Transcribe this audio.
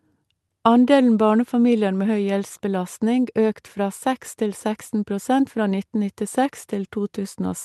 Andelen barnefamilier med høy gjeldsbelastning økt fra 6 til 16 prosent fra 1996 til 2006.